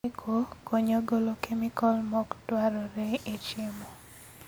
Chweko konyo golo kemikol mokdwarre e chiemo